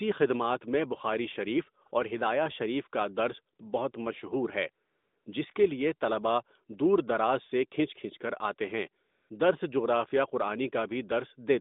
خدمات میں بخاری شریف اور ہدایہ شریف کا درس بہت مشہور ہے جس کے لیے طلبہ دور دراز سے کھنچ کھنچ کر آتے ہیں درس جغرافیہ قرآنی کا بھی درس دیتے